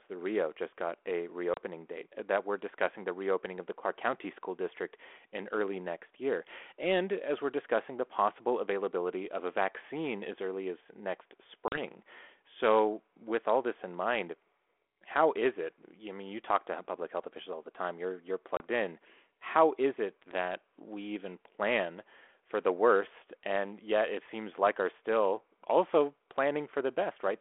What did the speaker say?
The Rio just got a reopening date, uh, that we're discussing the reopening of the Clark County School District in early next year. And as we're discussing the possible availability of a vaccine as early as next spring. So, with all this in mind, how is it? I mean, you talk to public health officials all the time, you're, you're plugged in. How is it that we even plan? for the worst, and yet it seems like are still also planning for the best, right?